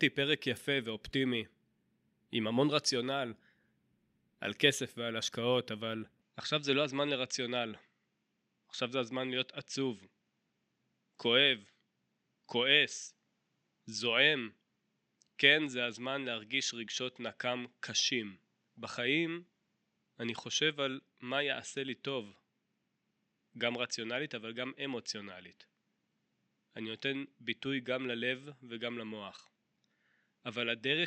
פרק יפה ואופטימי, עם המון רציונל, על כסף ועל השקעות, אבל עכשיו זה לא הזמן לרציונל. עכשיו זה הזמן להיות עצוב, כואב, כועס, זועם. כן, זה הזמן להרגיש רגשות נקם קשים. בחיים אני חושב על מה יעשה לי טוב, גם רציונלית אבל גם אמוציונלית. אני נותן ביטוי גם ללב וגם למוח. אבל הדרך